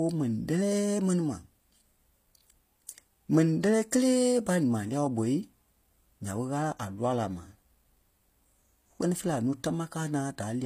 mɛnii lɛ́lɛɛ mɛni ma. Mɛnii lɛ́lɛ kélee ɓa maa lia-woo ɓôi nya ɓé Ɣâla a lúwa láa ma. Kpɛ́ni fêi la núu támaa káa naa da